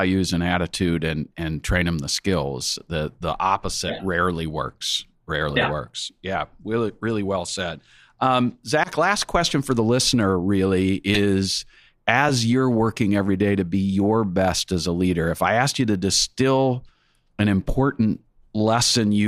values and attitude and and train them the skills the the opposite yeah. rarely works rarely yeah. works yeah really really well said um, zach last question for the listener really is as you're working every day to be your best as a leader if i asked you to distill an important lesson